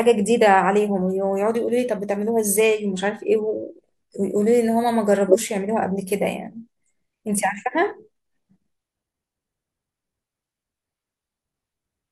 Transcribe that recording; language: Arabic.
حاجه جديده عليهم ويقعدوا يقولوا لي طب بتعملوها ازاي ومش عارف ايه و- ويقولوا لي ان هما ما جربوش يعملوها قبل كده يعني انت عارفاها